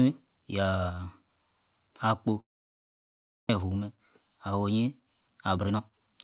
yah- akpo fu meh. ah- winyi aborinor.